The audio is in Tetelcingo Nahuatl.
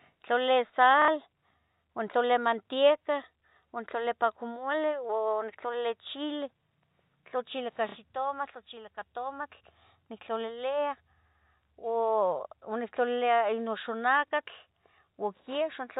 tlalilia sal, uan in tlalilia mantieca, ua tlalilia pa con mule u nictlalilia chile, tla chile ca xitomatl u chile ca tomatl, nictlaluliah, u nictlalilia ino xonacatl u quiexoh